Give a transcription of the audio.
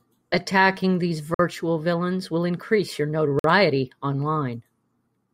Attacking these virtual villains will increase your notoriety online.